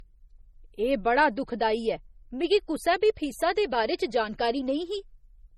एह् बड़ा दुखदाई ऐ। मिगी कुसै बी फीसा दे बारे च जानकारी नेईं ही।